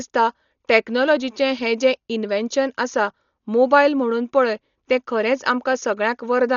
दिसता टॅक्नोलोजीचें हें जें इनवेन्शन आसा मोबायल म्हणून पळय तें खरेंच आमकां सगळ्यांक वरदान